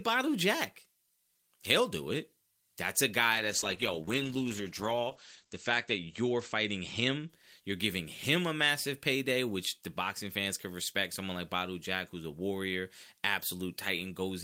Badu Jack. He'll do it. That's a guy that's like, yo, win, lose, or draw. The fact that you're fighting him you're giving him a massive payday, which the boxing fans could respect. Someone like Badu Jack, who's a warrior, absolute titan, goes